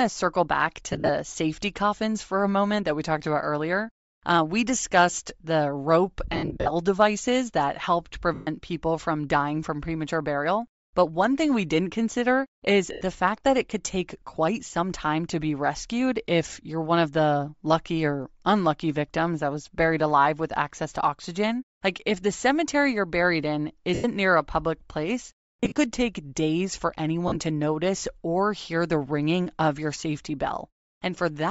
to circle back to the safety coffins for a moment that we talked about earlier. Uh, we discussed the rope and bell devices that helped prevent people from dying from premature burial. But one thing we didn't consider is the fact that it could take quite some time to be rescued if you're one of the lucky or unlucky victims that was buried alive with access to oxygen. Like, if the cemetery you're buried in isn't near a public place, it could take days for anyone to notice or hear the ringing of your safety bell. And for that